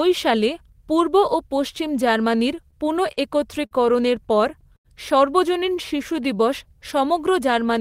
সালে পূর্ব ও পশ্চিম জার্মানির পুনঃএকত্রীকরণের পর, সর্বজনীন শিশুদিবস সমগ্র জার্মানির